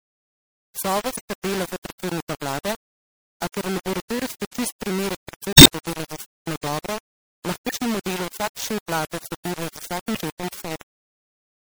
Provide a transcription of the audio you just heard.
Sova sicer dela za predsednika vlade, a ker laboratorijsko čist primerek predsednika vlade dela za skupno dobro, lahko teoretičnem modelu vsak šef vlade sobiva z vsakim šefom Sove.